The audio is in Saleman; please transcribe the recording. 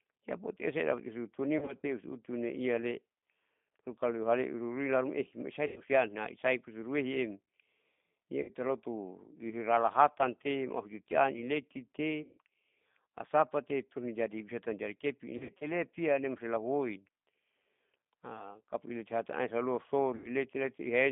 yaputiesa isunimate usuutune iyale, pokalo ihuale iruiruilarumaie maisaiti usian naisaipusu ruehiem yeutalotu irilarahatante ma'uhutian ilekite asapate turijadi bisatun jadi kepin iletile pianem solahuoi. kapuilatian salua sori ileti leti ihaeni